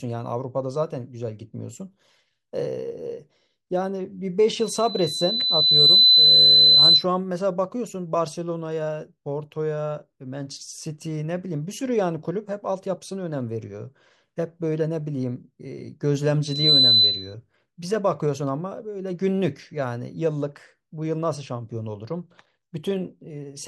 yani. Avrupa'da zaten güzel gitmiyorsun. Ee, yani bir 5 yıl sabretsen atıyorum. ee, hani şu an mesela bakıyorsun Barcelona'ya, Porto'ya, Manchester City ne bileyim bir sürü yani kulüp hep altyapısına önem veriyor. Hep böyle ne bileyim e, gözlemciliğe önem veriyor. Bize bakıyorsun ama böyle günlük yani yıllık bu yıl nasıl şampiyon olurum? Bütün e,